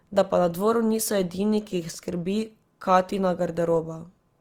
da pa na dvoru niso edini, ki jih skrbi Katina garderoba.